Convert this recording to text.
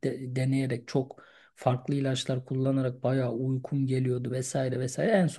de- deneyerek çok farklı ilaçlar kullanarak bayağı uykum geliyordu vesaire vesaire. En son